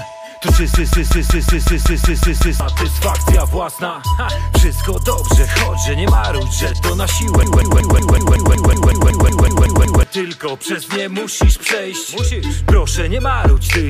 to czysta satysfakcja własna ha, Wszystko dobrze, choć że nie marudź, że to na siłę Tylko przez nie musisz przejść Musisz Proszę nie marudź, tyle